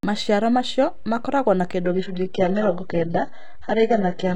Maciaro macio makoragwo na kĩndũ gĩcunjĩ kĩa 90 harĩ igana kĩa